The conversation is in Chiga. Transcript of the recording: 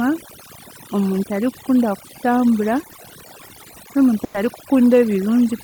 omuntu arikukunda kutambura, n'omuntu arikukunda ebirungi